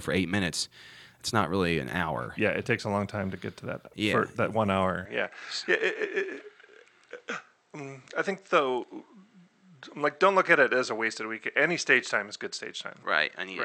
for eight minutes. It's not really an hour. Yeah, it takes a long time to get to that. Yeah. that one hour. Yeah. yeah it, it, it, mm, I think though like don't look at it as a wasted week. Any stage time is good stage time. Right. I needed